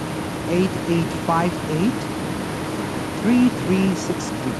eight eight five eight three three six three